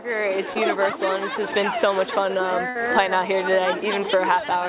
it's universal and it's just been so much fun um, playing out here today, even for a half hour.